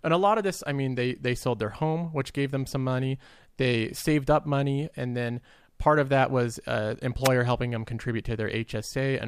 And a lot of this, I mean, they they sold their home, which gave them some money. They saved up money and then part of that was uh, employer helping them contribute to their HSA and